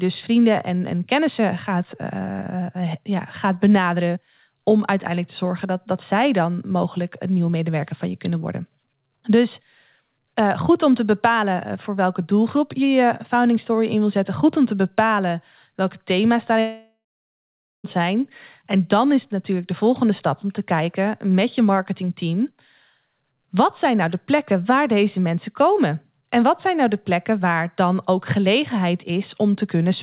dus vrienden en, en kennissen gaat, eh, eh, ja, gaat benaderen om uiteindelijk te zorgen dat, dat zij dan mogelijk een nieuwe medewerker van je kunnen worden. Dus eh, goed om te bepalen eh, voor welke doelgroep je je founding story in wil zetten. Goed om te bepalen welke thema's daarin zijn. En dan is het natuurlijk de volgende stap om te kijken met je marketingteam. Wat zijn nou de plekken waar deze mensen komen? En wat zijn nou de plekken waar dan ook gelegenheid is om te kunnen